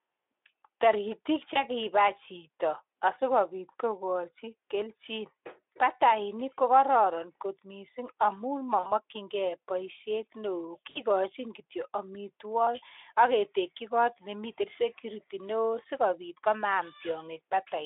toritik chekibai chito, asikobiit kokochi kelchin. Batainik ko kororon kot missing amun momokyingei boishiet newo, kikkochin kityok amitwogik. Aketekyii got nemite. security ,newoo sikobiit komaam tiongiik